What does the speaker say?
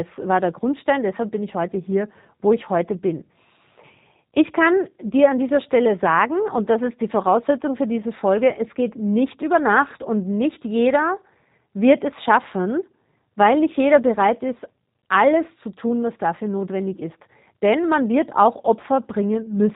das war der Grundstein, deshalb bin ich heute hier, wo ich heute bin. Ich kann dir an dieser Stelle sagen, und das ist die Voraussetzung für diese Folge, es geht nicht über Nacht und nicht jeder wird es schaffen, weil nicht jeder bereit ist, alles zu tun, was dafür notwendig ist. Denn man wird auch Opfer bringen